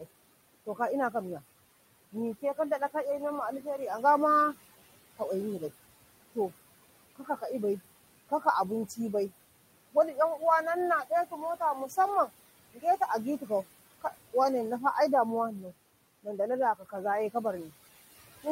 to ka ina kamiya mike kandala ka'yai memma alheri an ngama ka kwayimyibai to kaka ka'ibai kaka abincibai wadi 'yan uwananna ɗetu mota musamman ndetu agitikau kawane inafa ai damuwa hinnau nandalau daka kazaye ka barni inkak